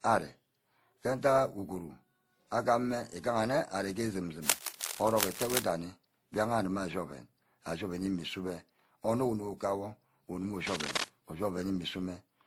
aria ke ntack uguru agama ure nne areak ke, sum- sum orock ute wi sani, mbiagha asumer ashi-oven, ashi oven ini gube isabe, ohor unuge uke wor, ohimi ushi oven imi sumeh,